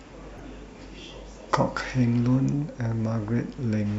Kok Heng Leun and Margaret Leng